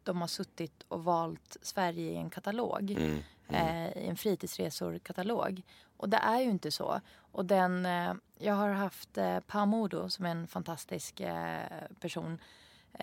de har suttit och valt Sverige i en katalog. Mm. Mm. Eh, I en fritidsresor-katalog. Och det är ju inte så. Och den, eh, jag har haft eh, Pamodo som är en fantastisk eh, person eh,